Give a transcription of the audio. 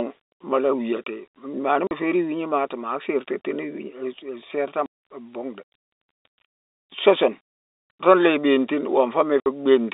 mu la wiyati yi. Maa ni mu férine iwigne imati, ma sértatine-iwigne- e- e- sértame bhuughe dé. Sun-sune, ruuna i bintine wonfoma i fu bhintine